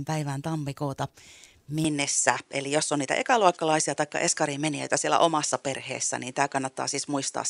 päivään tammikuuta mennessä. Eli jos on niitä ekaluokkalaisia tai menijöitä siellä omassa perheessä, niin tämä kannattaa siis muistaa